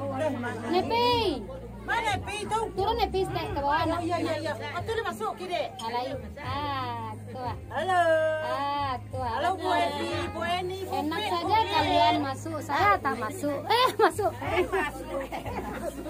Nepi. Mana Nepi tu? Turun Nepi stay ke bawah. Oh, ya ya ya ya. dia masuk kiri. Alai. Ah, tua. Ah. Halo. Ah, tua. Ah. Halo Bu Epi, Bu Eni. Enak saja kalian masuk. Saya tak masuk. Eh, masuk. Eh, masuk.